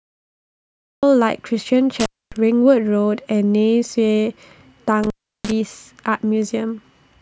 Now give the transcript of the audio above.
Light Christian Ringwood Road and Nei Xue Tang Buddhist Art Museum